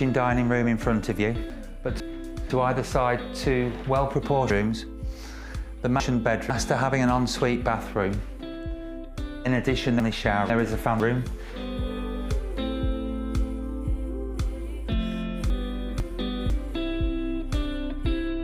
dining room in front of you, but to either side, two well proportioned bedrooms, the master having an ensuite bathroom. In addition, there is a family shower room